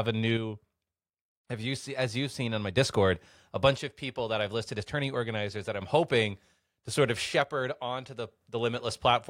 a new. Have you see, as you've seen on my Discord, a bunch of people that I've listed as tourney organizers that I'm hoping to sort of shepherd onto the the Limitless platform